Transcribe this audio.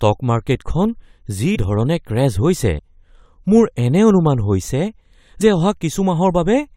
stock মাৰ্কেটখন যিধৰণে crash হৈছে, মোৰ এনে অনুমান হৈছে যে অহা কিছু মাহৰ বাবে